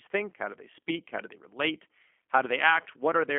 think? How do they speak? How do they relate? How do they act? What are their